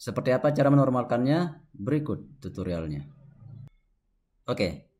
Seperti apa cara menormalkannya? Berikut tutorialnya. Oke,